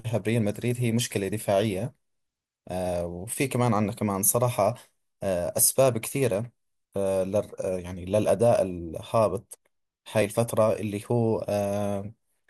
بريال مدريد هي مشكلة دفاعية آه وفي كمان عندنا كمان صراحة آه أسباب كثيرة آه لل آه، يعني للأداء الهابط هاي الفترة اللي هو آه